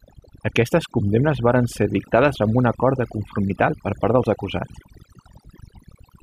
Aquestes condemnes vares ser dictades amb un acord de conformitat per part dels acusats.